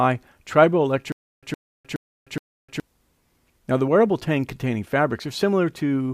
triboelectrically now, the wearable tang containing fabrics are similar to